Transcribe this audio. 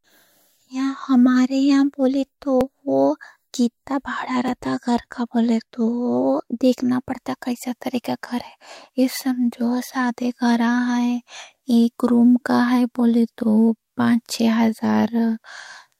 ہمارے یہاں بولے تو کتنا بھاڑا رہتا۔ گھر کا بولے تو دیکھنا پڑتا کیسا طریقے کا گھر ہے۔ یہ سمجھو سادے گھراں ہے، ایک روم کا ہے بولے تو پانچ چھ ہزار